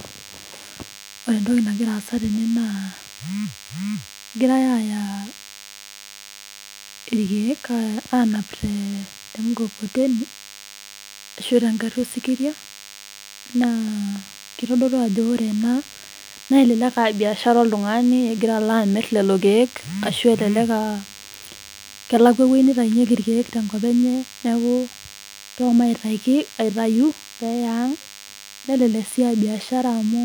Ore entoki nagira aasa tene naa egirae aaya irkeek, aanap te mukokoteni ashuu te ngarri osikiria naa kitodolu ajo elelek aa biashara oltung'ani egira alo amirr lelo keek, ashuu elelek as kelakuwa ewueji neitaunyeki irkeek te nkop enye neeku kehomo aitayu peeya ang nelelek sii as biashara amuu